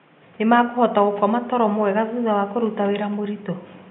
Nĩ mekũhota gũkoma toro mwega thutha wa kũruta wĩra mũritũ?